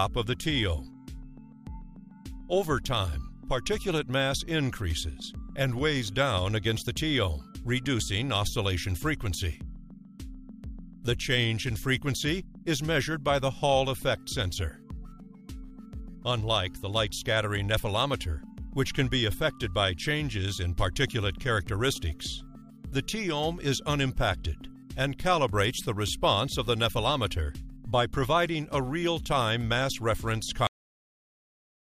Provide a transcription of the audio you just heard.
of the TEOM. Over time, particulate mass increases and weighs down against the TEOM, reducing oscillation frequency. The change in frequency is measured by the Hall effect sensor. Unlike the light scattering nephelometer, which can be affected by changes in particulate characteristics, the TEOM is unimpacted and calibrates the response of the nephelometer by providing a real-time mass reference